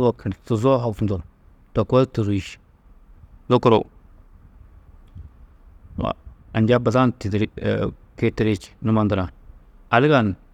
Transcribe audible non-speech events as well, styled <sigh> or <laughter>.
hoktundu, tuzoo hoktundu, to koo di tûrri či, lukuru <hesitation> anja buda ni tidirî <hesitation> kiitiri či, numo ndurã, aliga ni